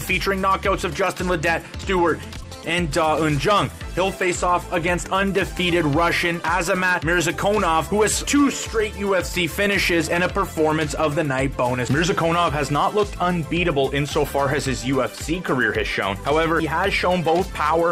featuring knockouts of Justin Ledet, Stewart, and Da Eun Jung. He'll face off against undefeated Russian Azamat Murzakanov, who has two straight UFC finishes and a performance of the night bonus. Murzakanov has not looked unbeatable insofar as his UFC career has shown. However, he has shown both power